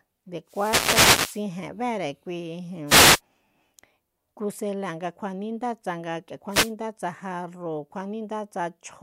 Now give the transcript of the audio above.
nde kuacha sijen ꞌbére kui ijin kusela nga kjuanindá tsanga kꞌia kjuanindá tsa jarru kjuanindá tsa chjóo